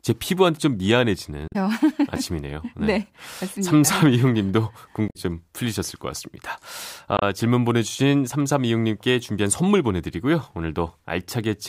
제 피부한테 좀 미안해지는 그쵸. 아침이네요. 네. 네, 맞습니 3326님도 궁금증이 좀 풀리셨을 것 같습니다. 아, 질문 보내주신 3326님께 준비한 선물 보내드리고요. 오늘도 알차게